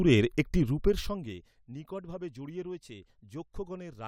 সুরের একটি রুপের সঙ্গে নিকট ভাবে জড়িয়ে রয়েছে যক্ষগনের